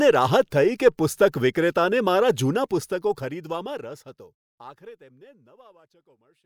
રાહત થઈ કે પુસ્તક વિક્રેતાને મારા જૂના પુસ્તકો ખરીદવામાં રસ હતો. આખરે તેમને નવા વાચકો મળશે.